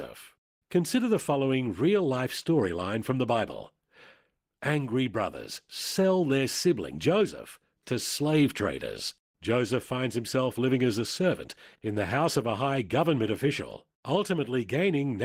Youssef. Consider the following real life storyline from the Bible Angry brothers sell their sibling, Joseph, to slave traders. Joseph finds himself living as a servant in the house of a high government official, ultimately gaining